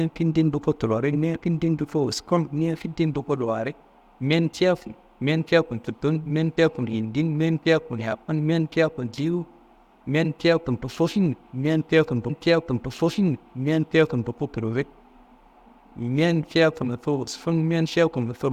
n findi n tulluri n, mea- n findi n luko wusku n, mea- n findi n luko luwari n, mea- n fiyaku n, mea- n fiyaku n tullo n, mea- n fiyaku n yindi n, mea- n fiyaku n yaku n, mea- nfiyaku n dewu n, mea- n fiyaku n luko «unintelligible», mea- n fiyaku n luko tulluri, mea- n fiyaku n luko wusku n, mea- n fiyaku n luko